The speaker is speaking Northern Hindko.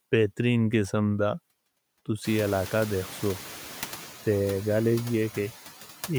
بہترین قسم دا تسی علاقہ دیکھ سو تے گالے جی ہے کہ